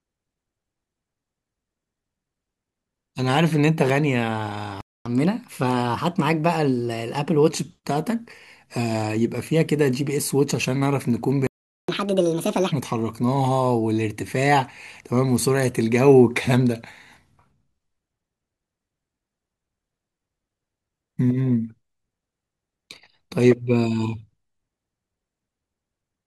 انا عارف ان انت غني يا عمنا فهات معاك بقى ال- الابل ووتش بتاعتك آه يبقى فيها كده جي بي اس ووتش عشان نعرف نكون بنحدد المسافة اللي احنا اتحركناها والارتفاع تمام وسرعة الجو والكلام ده مم. طيب اه